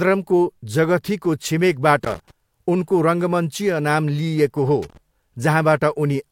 जगथीको छिमेकबाट उनको रङ्गमञ्चीय नाम लिइएको हो, जहाँबाट उनी